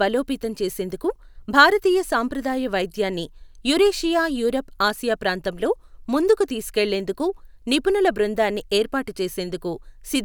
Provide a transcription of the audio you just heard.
బలోపేతం చేసేందుకు భారతీయ సంప్రదాయ వైద్యాన్ని యురేషియా యూరప్ ఆసియా ప్రాంతంలో ముందుకు తీసుకెళ్లేందుకు నిపుణుల బృందాన్ని ఏర్పాటు చేసేందుకు